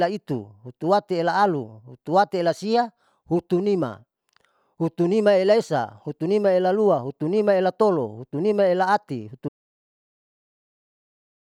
itu, hutuatiela alu, hutuatiela sia, hutunima, hutunimaela esa, hutunimaela lua, hutunimaela tolo, hutunimaela ati, hutunimaela